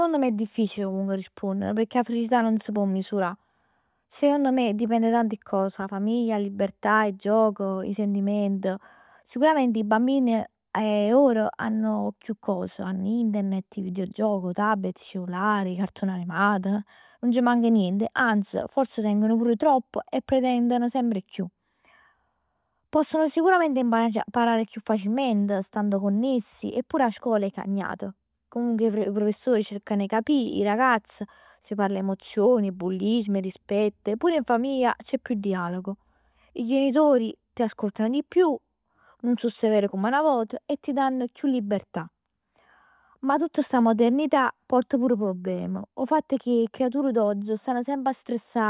me è difficile comunque a risponnere, pecchè 'a felicità nun s' pò misurà. Secondo me dipende 'a tanti cose, 'a famiglia, 'a libertà, 'e gioc, 'e sentiment. Sicurament 'e bambin 'e ora, hanno chiù cos, hanno internet, i videogiochi, 'o tablet, i cellullari, i cartoni animat. Nun c' manc nient, anzi fors tenen tropp e pretendono semp 'e chiù. Possono sicuramente imparare, imparà chiù facilment stando connessi e pur 'a scol è cagnat. Comunque 'e professori cercano 'e capì 'e ragazz. Si parla 'e emozioni, bullismo, 'e rispetto. Pure in famiglia c'è più dialogo. I genitori ti ascoltano di più, non so severi come 'a 'na vot e ti danno chiù libertà. Ma tutt sta modernità porta pur problemi. 'O fatt che 'e creatur d'oggi stann semp stressat,